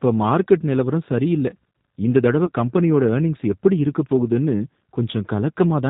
இப்ப மார்க்கெட் நிலவரம் சரியில்ல, இந்த தடவ கம்பெனியோட எர்னிங்ஸ் எப்படி இருக்கப் போகுதுன்னு கொஞ்சம் கலக்கமா